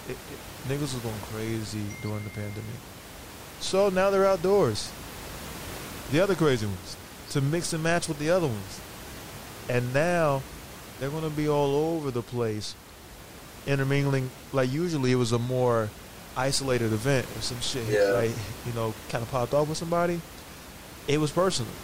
It, it, niggas was going crazy during the pandemic. So now they're outdoors. The other crazy ones to mix and match with the other ones, and now they're going to be all over the place, intermingling. Like usually, it was a more isolated event. If some shit, yeah. like you know, kind of popped off with somebody, it was personal.